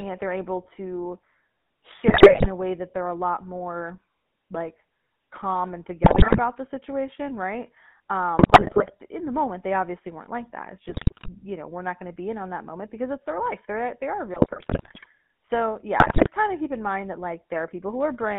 it, they're able to share it in a way that they're a lot more like calm and together about the situation, right? Um, but it's like in the moment they obviously weren't like that. It's just you know we're not going to be in on that moment because it's their life. They're they are a real person. So, yeah, just kind of keep in mind that like there are people who are brands,